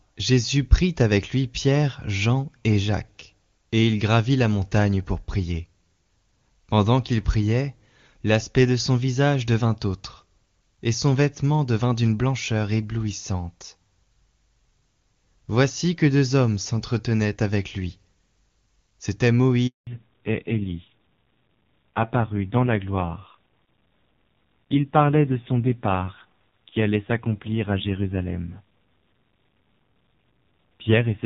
Jésus prit avec lui Pierre, Jean et Jacques, et il gravit la montagne pour prier. Pendant qu'il priait, l'aspect de son visage devint autre, et son vêtement devint d'une blancheur éblouissante. Voici que deux hommes s'entretenaient avec lui. C'étaient Moïse et Élie, apparus dans la gloire il parlait de son départ qui allait s'accomplir à Jérusalem. Pierre et ses